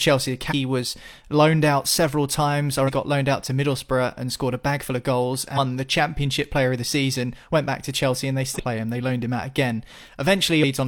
Chelsea Academy. He was loaned out several times. I got loaned out to Middlesbrough and scored a bagful of goals and won the Championship Player of the Season. Went back to Chelsea and they still play him. They loaned him out again. Eventually, Leeds on